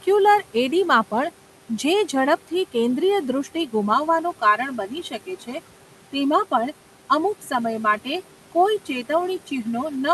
macular oedema પણ, જે ઝડપથી કેન્દ્રિય દ્રષ્ટિ ગુમાવવાનું કારણ બની શકે છે, તેમાં પણ અમુક સમય માટે કોઈ ચેતવણી ચિહ્નો ન હોઈ